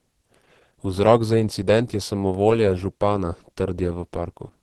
Vzrok za incident je samovolja župana, trdijo v parku.